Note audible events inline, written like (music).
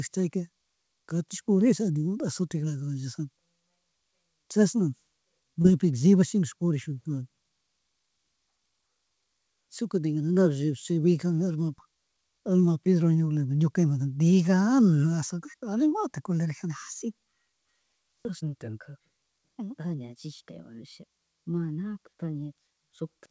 chayka catish purish animal azutilak dios santo, chashna maypika imashi llibash imash purijarkani. Shuk kutin narick rimash chay Bejamin almapuk, alma Pedro Naula ñuka imata digana azutik animalta kulirajikarkani (unintelligible) chashnatikmi karka, dañachija nisha mana dañachija,